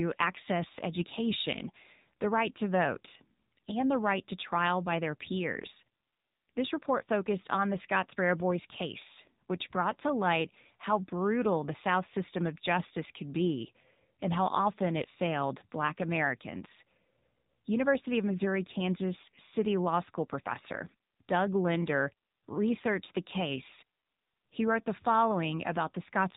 access education, the right to vote, and the right to trial by their peers. This report focused on the Scottsboro Boys case, which brought to light how brutal the South's system of justice could be and how often it failed Black Americans. University of Missouri Kansas City Law School professor Doug Linder researched the case he wrote the following about the Scottsboro